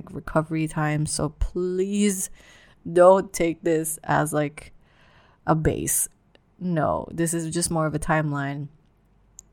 recovery time. So please don't take this as like a base. No, this is just more of a timeline.